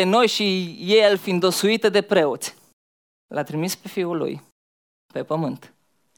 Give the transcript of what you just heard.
noi și El fiind o suită de preoți, l-a trimis pe Fiul Lui, pe pământ.